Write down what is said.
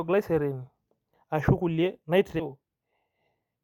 Nitroglycerin ashuu kulie nitrate